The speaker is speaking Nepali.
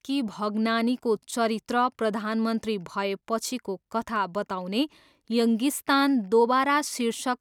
भगनानीको चरित्र प्रधानमन्त्री भएपछिको कथा बताउने यङ्गिस्तान दोबारा शीर्षकको